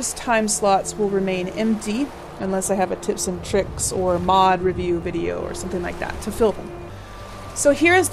time slots will remain empty unless I have a tips and tricks or mod review video or something like that to fill them. So here is